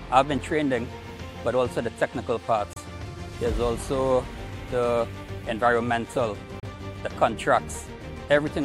I've been training, but also the technical parts. There's also the environmental, the contracts, everything